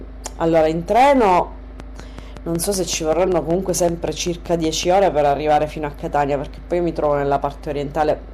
allora in treno non so se ci vorranno comunque sempre circa 10 ore per arrivare fino a Catania, perché poi io mi trovo nella parte orientale